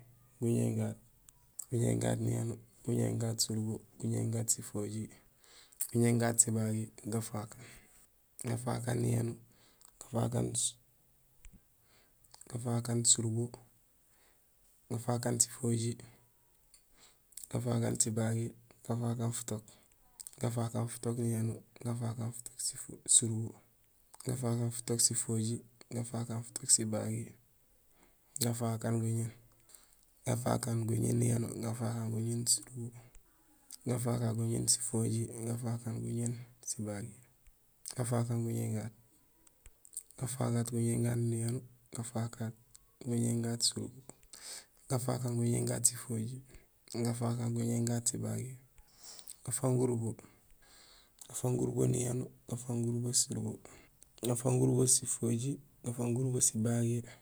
guñéén gaat, guñéén gaat niyanuur, guñéén gaat surubo, guñéén gaat sifojiir, guñéén gaat sibagiir, gafaak aan, gafak aan niyanuur, gafaak aan surubo, gafaak aan sifojiir, gafaak aan sibagiir, gafaak aan futook, gafaak aan futook niyanuur, gafaak aan futook surubo, gafaak aan futook sifojiir, gafaak aan futook sibagiir, gafaak aan guñéén, gafaak aan guñéén niyanuur, gafaak aan guñéén surubo, gafaak aan guñéén sifojiir, gafaak aan guñéén sibagiir, gafaak aan guñéén gaat, gafaak aan guñéén gaat niyanuur, gafaak aan guñéén gaat surubo, gafaak aan guñéén gaat sifojiir, gafaak aan guñéén gaat sibagiir, gafang gurubo, gafang gurubo niyanuur, gafang gurubo surubo, gafang gurubo sifojiir, gafang gurubo sibagiir